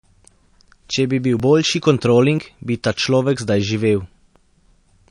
Če bi bil boljši kontroling, bi ta človek zdaj živel.